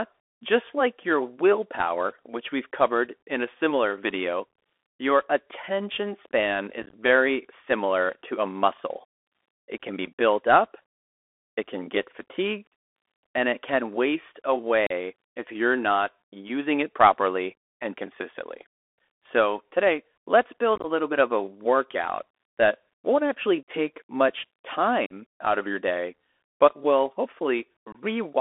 just like your willpower, which we've covered in a similar video, your attention span is very similar to a muscle. It can be built up, it can get fatigued, and it can waste away if you're not using it properly and consistently. So today, let's build a little bit of a workout that won't actually take much time out of your day, but will hopefully rewire